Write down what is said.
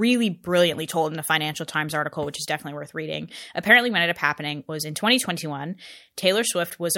really brilliantly told in the Financial Times article, which is definitely worth reading. Apparently, what ended up happening was in 2021, Taylor Swift was